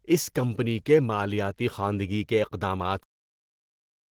اس company کے مالیاتی خواندگی کے اقدامات کی کمی پریشان